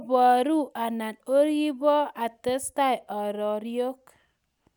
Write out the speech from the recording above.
Oboro anan oribo atestai areriok?